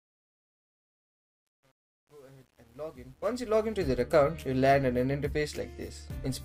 your recently played from. If not, go ahead and log in. Once you log into their account, you'll land on an interface like this. In